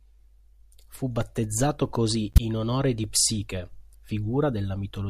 Fu battezzato così in onore di Psiche, figura della mitologia